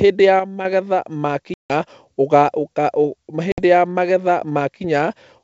hĩndĩ ya magetha makinya ũga, ũka,ũ, hĩndĩ ya magetha makinya,